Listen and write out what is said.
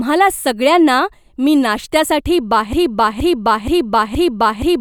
तुम्हाला सगळ्यांना मी नाश्त्यासाठी बाहेर